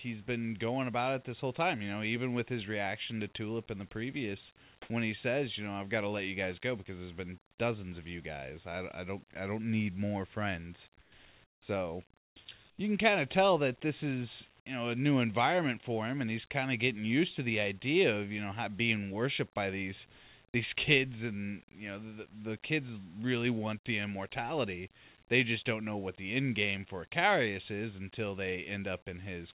he's been going about it this whole time you know even with his reaction to tulip in the previous when he says you know i've got to let you guys go because there's been dozens of you guys i, I don't i don't need more friends so you can kind of tell that this is you know a new environment for him and he's kind of getting used to the idea of you know being worshipped by these these kids and you know the, the kids really want the immortality they just don't know what the end game for Carius is until they end up in his